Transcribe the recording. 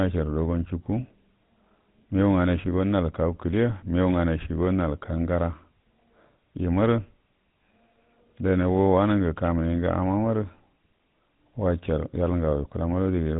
nashar dogon shuku nigan nganai shigo nal kau kuliya unigan nganashigo nal kangara yumaru dunaigo wanungre kamu ningu ama maru wachar yal ngan yuku mal faduri ru